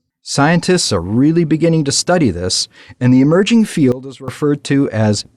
Scientists are really beginning to study this, and the emerging field is referred to as